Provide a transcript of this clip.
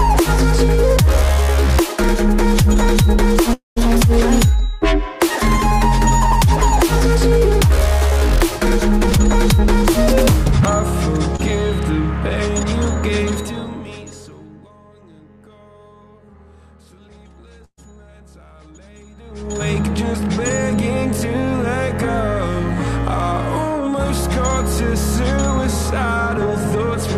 to suicidal thoughts